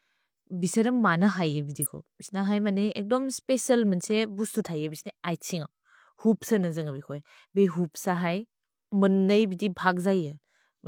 भिसर मन है बिदिको। भिश्न है मने एक्दोम् स्पेसल् मन्छे बुसु थैअ बिश्ने ऐछिन्ग। हुप्स न जन्ग बिकोए। भे हुप्स है, मने बिदि भाग् जहिअ।